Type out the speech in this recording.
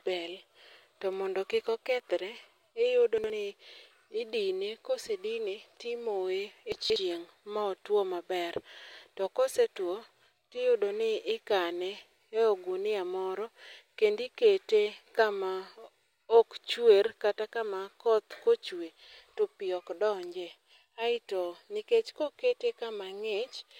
bel. To mondo kik okethre, iyudo ni idine kosedine timoe e chieng', ma otwo maber. To kose two tiyudo ni ikane e ogunia moro kendi kete kama ok chwer kata kama koth kochwe to pi ok donje. Aeto nikech kokete kama ng'ich